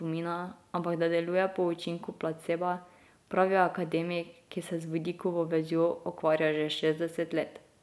spomina, ampak da deluje po učinku placeba, pravi akademik, ki se z vodikovo vezjo ukvarja že šestdeset let.